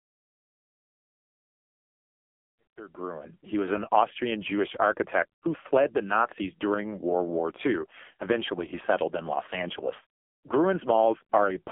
enclosed indoor shopping mall was Victor Gruen. He was an Austrian Jewish architect who fled the Nazis during World War II. Eventually, he settled in Los Angeles. Gruen's malls are a